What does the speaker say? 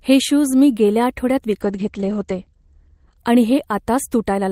हे शूज मी गेल्या आठवड्यात विकत घेतले होते आणि हे आताच तुटायला